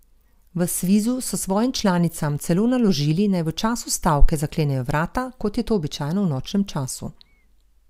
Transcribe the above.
V Svizu so svojim članicam celo naložili naj v času stavke zaklenejo vrata, kot je to običajno v nočnem času.